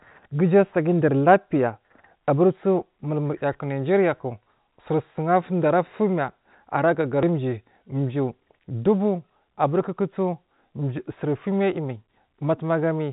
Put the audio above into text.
ga uju asi a ga dar lapiya a buriso mulmuri yaku najeri yaku suri sunda ara fumiya ara gagare jiyi ju, un dubu a burkuku su suri fuwo miya ayi mai matum ga miyi